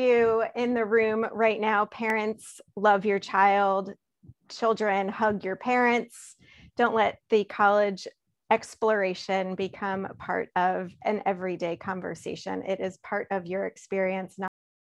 you in the room right now. Parents, love your child. Children, hug your parents. Don't let the college exploration become part of an everyday conversation. It is part of your experience, not whole